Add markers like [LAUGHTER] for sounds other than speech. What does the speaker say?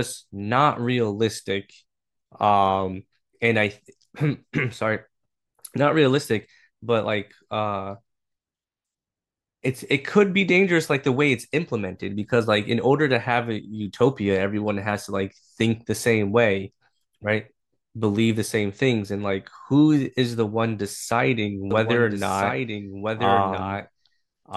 just not realistic. Um, and I, th [CLEARS THROAT] sorry, not realistic, but like uh it's it could be dangerous like the way it's implemented because like in order to have a utopia everyone has to like think the same way right believe the same things and like who is the one deciding whether or not um